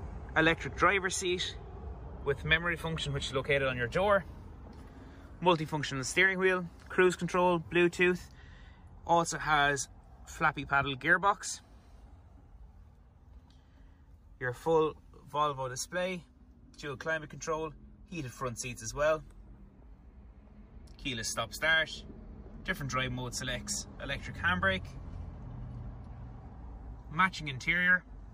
electric driver seat with memory function which is located on your door, multifunctional steering wheel, cruise control, Bluetooth. Also has flappy paddle gearbox. Your full Volvo display, dual climate control, heated front seats as well. Keyless stop start, different drive mode selects, electric handbrake, matching interior